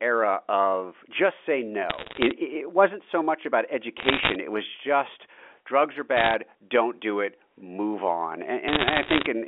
era of just say no. It, it wasn't so much about education, it was just drugs are bad, don't do it, move on. And, and, I think in,